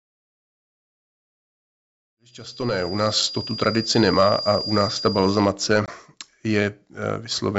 u nás? Eh, příliš často ne. U nás to tu tradici nemá a u nás ta balzamace je vysloveně